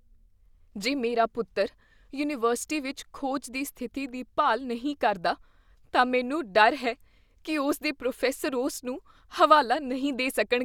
ਜੇ ਮੇਰਾ ਪੁੱਤਰ ਯੂਨੀਵਰਸਿਟੀ ਵਿੱਚ ਖੋਜ ਦੀ ਸਥਿਤੀ ਦੀ ਭਾਲ ਨਹੀਂ ਕਰਦਾ, ਤਾਂ ਮੈਨੂੰ ਡਰ ਹੈ ਕੀ ਉਸ ਦੇ ਪ੍ਰੋਫੈਸਰ ਉਸ ਨੂੰ ਹਵਾਲਾ ਨਹੀਂ ਦੇ ਸਕਣਗੇ।